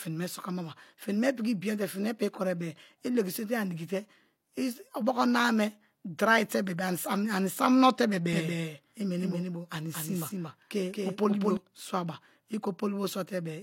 ifini me suka maba, finime piki bin-a te piki korie be-e i legi simite digite oboko namame dry te, ani samuno te bebe-e i meni bo ani simba ke opoli bio swaba i ke opolibo swate be-e